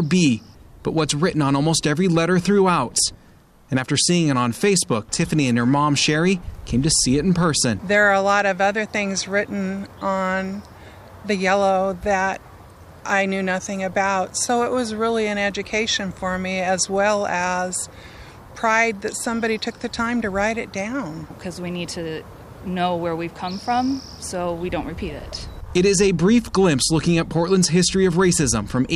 B, but what's written on almost every letter throughout. And after seeing it on Facebook, Tiffany and her mom, Sherry, came to see it in person. There are a lot of other things written on the yellow that I knew nothing about. So it was really an education for me as well as pride that somebody took the time to write it down. Because we need to know where we've come from so we don't repeat it. It is a brief glimpse looking at Portland's history of racism from